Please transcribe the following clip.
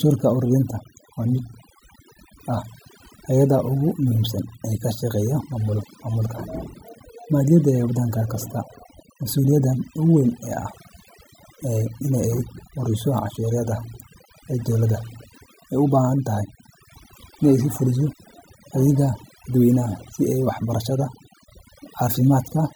ururinta waa mid ka mid ah hay’adaha ugu muhiimsan ee ka shaqeeya maamulka maaliyadeed ee waddan kasta. Mas’uuliyadda ugu weyn ee hay’adani waa inay ururiso canshuuraha ay dowladda u baahan tahay si ay u fuliso adeegyada dadweynaha, sida waxbarashada, caafimaadka,